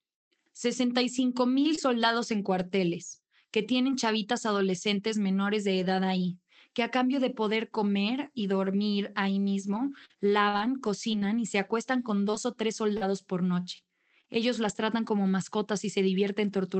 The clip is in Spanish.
65 mil soldados en cuarteles, que tienen chavitas adolescentes menores de edad ahí, que a cambio de poder comer y dormir ahí mismo, lavan, cocinan y se acuestan con dos o tres soldados por noche. Ellos las tratan como mascotas y se divierten